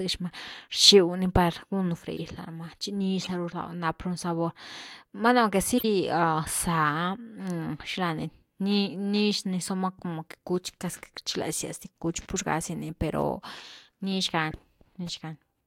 tëxma, rxiu ni par gunu freir lá rama, chin nix zaru rdaw ni rapni sabor, bueno aun que si záh ah nixni somen como que cuch casi queity rchiglasiasa cuch pur gazi ni pero nix gani-nix gani.